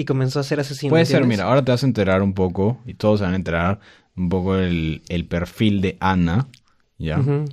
y comenzó a ser asesino. Puede ser, mira, ahora te vas a enterar un poco, y todos se van a enterar un poco el, perfil de Ana, ¿ya?